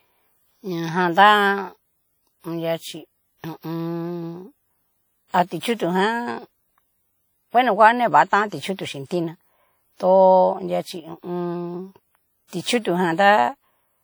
ñajan tá anria achí, ho o on. a ti'chutu jan, buno va ne va tanti ti'chutu xin tina tó anria achi ti'chutu jan tá,